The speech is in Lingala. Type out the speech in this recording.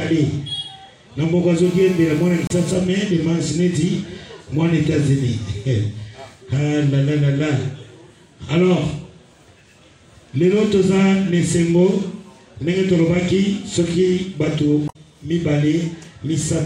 balé. Dans mon cas, je et ça la les moi États-Unis. Ah là là là Alors, les lots aux les Sengo, les ceux qui battent, mi misato